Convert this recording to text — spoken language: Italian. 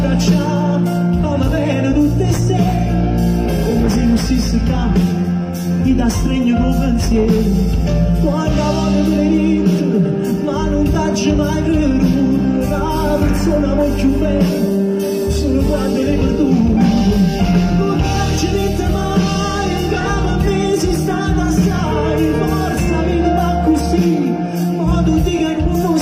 pra te a velha do terceiro Cozinho se secar E da estranha no canteiro Quando a o do Mas não tá de magro Abre só na mão que o vento Solo guarda e